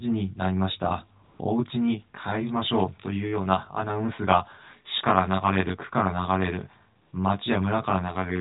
時になりました。お家に帰りましょうというようなアナウンスが、市から流れる、区から流れる、町や村から流れ